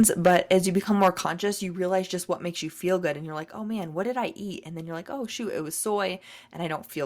but as you become more conscious, you realize just what makes you feel good. And you're like, oh man, what did I eat? And then you're like, oh shoot, it was soy and I don't feel